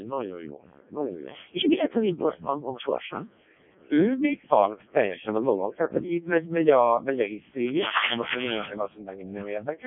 Nagyon jó. Nagyon jó. És mi lett az importpankok sorsa? Ő még tart teljesen a dolog. Tehát, hogy itt megy, megy, a, megy a hisztéria, de most a németek azt mondták, hogy nem érdekel.